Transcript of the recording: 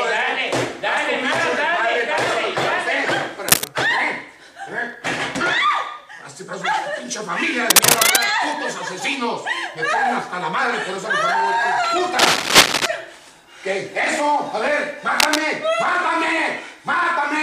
¿Eh? Así pasa una pinche familia de mierda, putos asesinos. Me ponen hasta la madre, por eso me ponen puta. ¿Qué? ¿Eso? A ver, mátame, mátame.